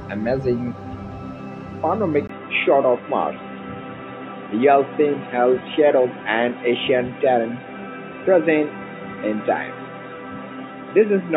amazing panoramic shot of Mars. You'll see hills, shadows and Asian terrain present in time. This is